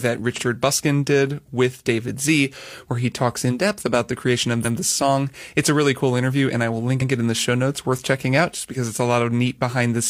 that Richard Buskin did with David Z, where he talks in depth about the creation of this song. It's a really cool interview, and I will link it in the show notes, worth checking out just because it's a lot of neat behind the